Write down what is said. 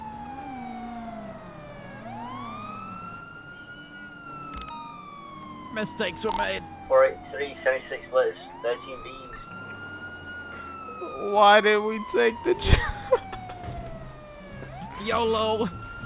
Mistakes were made. Alright, 376 letters, 13 V's. Why did we take the job? YOLO!